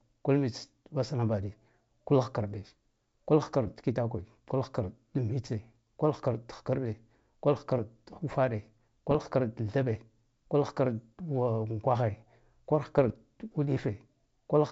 kul mits vaslambaɗe, kul khkarɗe, kul khkarɗ kitakw, kul khkarɗ mitse, kul khkarɗ t khlarɗe, kul khkarɗ ufaɗe, kul khkarɗ thaɓɓe, kul khkarɗ unkwakhe, kul khkarɗ uɗife, kul